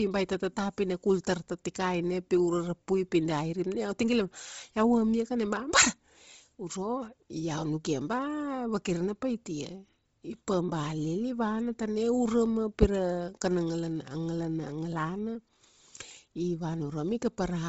ba i tatata upi na kul tar tatikai na pi ura rapui pi da irip na iau tigal ia, iau am ia ka ba abara. Uro, iau nukia ba, vakir na paitia. I pa balil i vana tana urama pira kana ngalana, a ngalana, ngalana. I vana urama i kapa ra